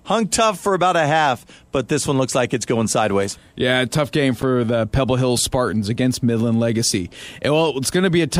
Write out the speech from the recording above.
hung tough for about a half, but this one looks like it's going sideways. Yeah, tough game for the Pebble Hills Spartans against Midland Legacy. And well, it's going to be a